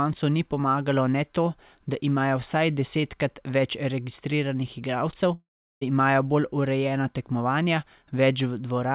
koncu ni pomagalo ne to, da imajo vsaj desetkrat več registriranih igralcev, da imajo bolj urejena tekmovanja, več dvoran